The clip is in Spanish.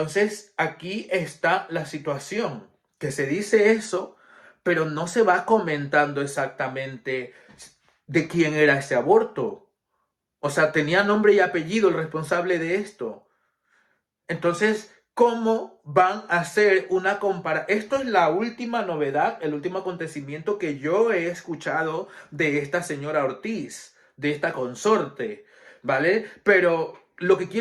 Entonces aquí está la situación, que se dice eso, pero no se va comentando exactamente de quién era ese aborto. O sea, tenía nombre y apellido el responsable de esto. Entonces, cómo van a hacer una comparación. Esto es la última novedad, el último acontecimiento que yo he escuchado de esta señora Ortiz, de esta consorte, ¿vale? Pero lo que quiero